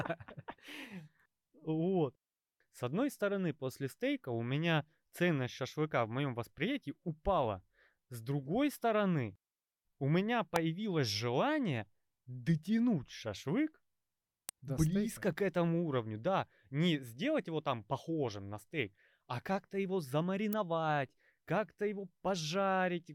Вот. С одной стороны, после стейка у меня ценность шашлыка в моем восприятии упала. С другой стороны, у меня появилось желание дотянуть шашлык до близко стейка. к этому уровню. Да, не сделать его там похожим на стейк, а как-то его замариновать, как-то его пожарить,